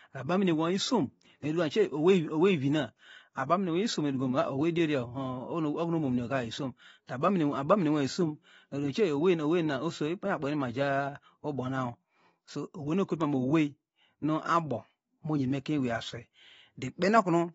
abameneno isom edukomam ohey owey oweyvina abamenewo isom medukomu oweydierio okunu omomununyo ka isom abomene ndo abamenenwo isom ndo owey na oweyene oso imakpe okunu imaja ubona so oweynu ekotumamu owey nu abo mu monyen mu ekenyewey aswey ndo ikpenokunu